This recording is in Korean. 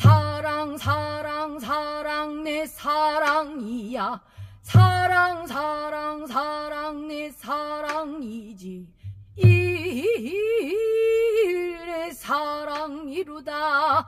사랑 사랑 사랑이야 사랑 사랑 사랑 내 사랑이지 이래 사랑이루다